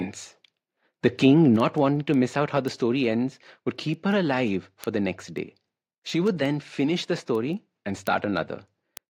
The king, not wanting to miss out how the story ends, would keep her alive for the next day. She would then finish the story and start another.